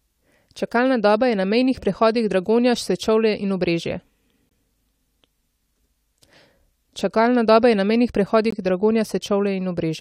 Čakalna doba je na mejnih prehodih Dragonja, Sečovlje in Obrežje.